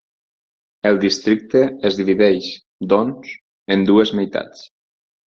El districte es divideix, doncs, en dues meitats.